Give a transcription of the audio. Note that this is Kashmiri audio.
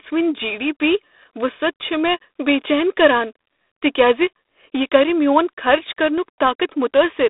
گژھن وٕنۍ جی۔ ڈی۔ پی وٖصعت چھےٚ مےٚ بیچین كران تکیٛاز یہ کر میٛون خرچ کرنک طاقت متٲثر۔